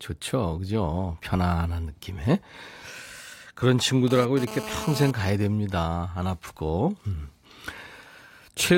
좋죠. 그죠? 편안한 느낌에. 그런 친구들하고 이렇게 평생 가야 됩니다. 안 아프고. 음. 최은희